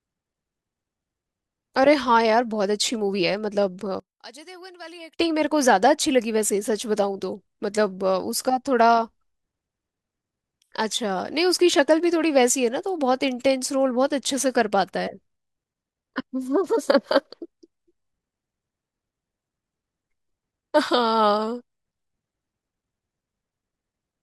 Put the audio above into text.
अरे हाँ यार बहुत अच्छी मूवी है मतलब अ, अजय देवगन वाली एक्टिंग मेरे को ज्यादा अच्छी लगी वैसे सच बताऊं तो मतलब अ, उसका थोड़ा अच्छा नहीं उसकी शक्ल भी थोड़ी वैसी है ना तो वो बहुत इंटेंस रोल बहुत अच्छे से कर पाता है हाँ